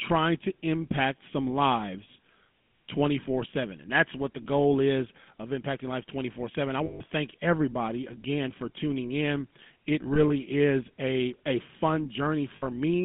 trying to impact some lives 24 7. And that's what the goal is of Impacting Life 24 7. I want to thank everybody again for tuning in it really is a a fun journey for me.